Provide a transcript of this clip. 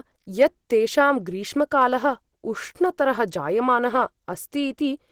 यत् तेषां ग्रीष्मकालः उष्णतरः जायमानः अस्ति इति